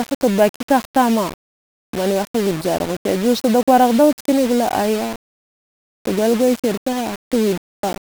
kbakikagh tama manwe haz vjarghuce justada kwaraghdau skine gole aya fta kwayilkwai sirchagha ftawiba